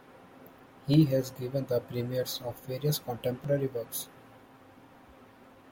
He has given the premieres of various contemporary works.